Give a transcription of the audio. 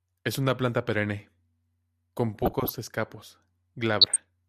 Es una planta perenne, con pocos escapos, glabra.